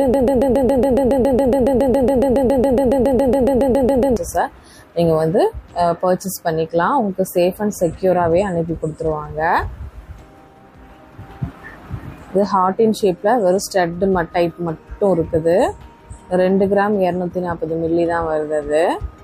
பர்ச்சேஸை நீங்கள் வந்து பர்ச்சேஸ் பண்ணிக்கலாம் உங்களுக்கு சேஃப் அண்ட் செக்யூராகவே அனுப்பி கொடுத்துருவாங்க இது ஹார்டின் ஷேப்பில் வெறும் ஸ்டட்டு மட் டைப் மட்டும் இருக்குது ரெண்டு கிராம் இரநூத்தி நாற்பது மில்லி தான் வருது அது